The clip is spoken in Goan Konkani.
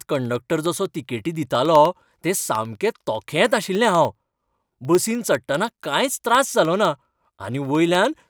कंडक्टर जसो तिकेटी दितालो तें सामकें तोखेत आशिल्लें हांव. बसींत चडटना कांयच त्रास जालोना आनी वयल्यान